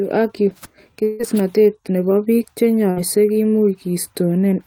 Yu ak yu:kesesnotet nebo bik chenyoise kimuch kistoneng